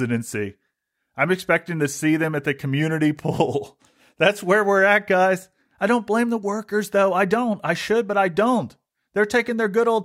residency i'm expecting to see them at the community pool that's where we're at guys i don't blame the workers though i don't i should but i don't they're taking their good old